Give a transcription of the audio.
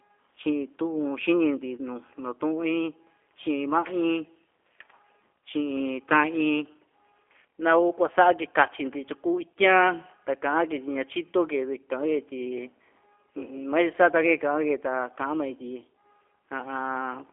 chi'in tu'un xiñi‑ndi nu natu'in chi'in ma'i chi'in ta'in naku kuasa'a‑ke kachi‑ndi cha kuu ityaan ta ka'an‑ke tyi ñachito‑ke ka'an‑ke tyi matya satake ka'an‑ke ta ka'an mai tyi